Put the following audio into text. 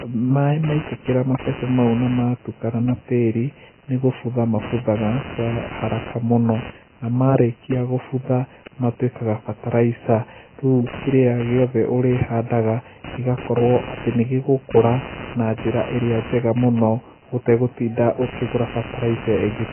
maitĩkĩra mabebe mau na matukana na tĩri, nĩ gũbutha mabuthaga gwa haraka mũno, na marĩkia gũbutha, matuĩkaga bataraitha, rĩu kĩrĩa gĩothe ũrĩhandaga, gĩgakorwo atĩ nĩ gĩgũkũra na njĩra ĩrĩa njega mũno ũtegũtinda ũkĩgũra bataraitha ĩngĩ